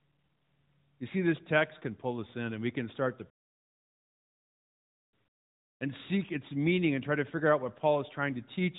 You see, this text can pull us in, and we can start to and seek its meaning and try to figure out what Paul is trying to teach